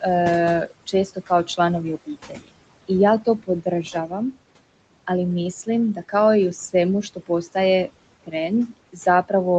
e, često kao članovi obitelji. I ja to podržavam, ali mislim da kao i u svemu što postaje trend, zapravo